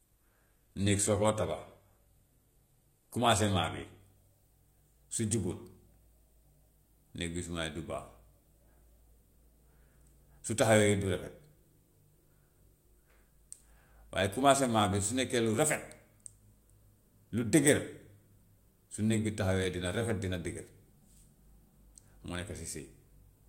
néeg soo koo tabax commencement bi su jubut néeg bi su mayul du baax, su taxawee it du rafet, waaye commencement bi su nekkee lu rafet, lu dëgër, su néeg bi taxawee dina rafet, dina dëgër, moo nekk si sëy.